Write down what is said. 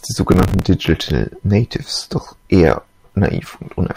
die sogenannten Digital Natives doch eher naiv und